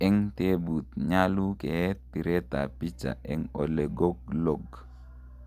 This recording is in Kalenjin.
en tebuut, nyalu keet piret ap picha en olegoglog?